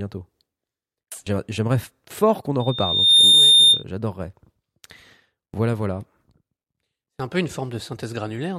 bientôt. J'aimerais fort qu'on en reparle en tout cas. Mm. J'adorerais. Voilà, voilà. C'est un peu une forme de synthèse granulaire,